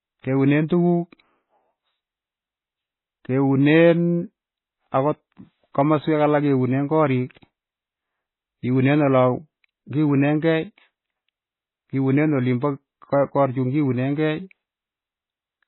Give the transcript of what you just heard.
keuneen tuguk, keuneen akot kamosweek alak keunee koriik, iuneen olau, kiuneen kei, kiuneen ulin po ko- korichun kiuneen kei,